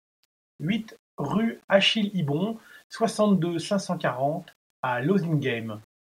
huit rue Achille Hibon, soixante-deux, cinq cent quarante à Lozinghem